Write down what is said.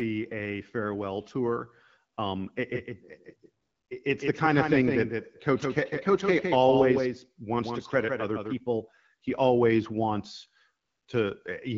be a farewell tour. Um, it, it, it's the kind of thing that Coach K, Coach K always wants to credit other people. He always wants to he